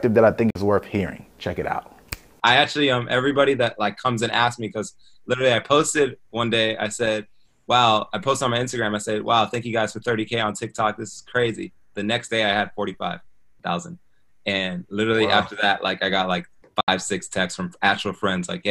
that I think is worth hearing. Check it out. I actually, um, everybody that like comes and asks me, because literally I posted one day, I said, wow, I posted on my Instagram, I said, wow, thank you guys for 30K on TikTok. This is crazy. The next day I had 45,000. And literally wow. after that, like I got like five, six texts from actual friends like,